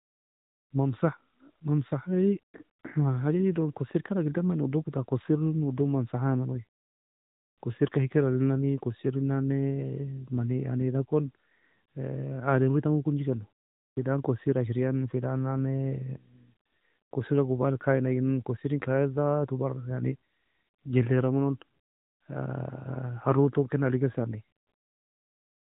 ممسحة ممسحة ei noise حاجة e kossir ka alag elemini odogo ta kossir odo ممسحة ya meno kossir ka hikir alinani kossir en nan nae mani takon ademri tang kongi keno فلان kossir ashrian فلان nan nae kossir gubal kayna enan kossir en kayad ذات يعني jelera menon haroo elton ken alie kesan ne